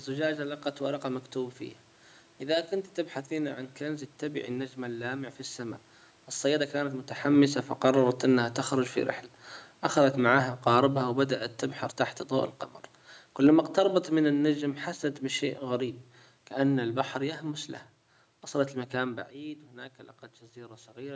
الزجاجة لقت ورقة مكتوب فيها اذا كنت تبحثين عن كنز اتبعي النجمة اللامع في السماء الصيادة كانت متحمسة فقررت انها تخرج في رحلة اخذت معها قاربها وبدأت تبحر تحت ضوء القمر كلما اقتربت من النجم حست بشيء غريب كأن البحر يهمس لها وصلت لمكان بعيد هناك لقت جزيرة صغيرة